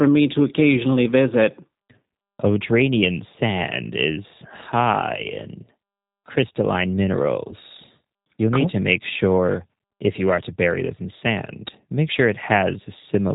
me to occasionally visit. Odranian sand is high in crystalline minerals. You'll cool. need to make sure if you are to bury this in sand, make sure it has a similar